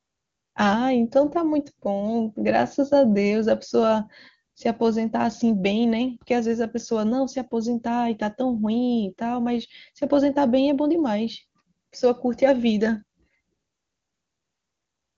Ah, então tá muito bom. Graças a Deus, a pessoa se aposentar assim bem, né? Porque às vezes a pessoa não se aposentar e tá tão ruim e tal, mas se aposentar bem é bom demais. A pessoa curte a vida.